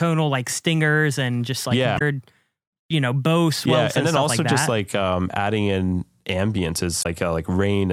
atonal, like stingers and just like yeah. weird, you know, bow swells. Yeah, and, and then also like just like um, adding in ambiences, so like uh, like rain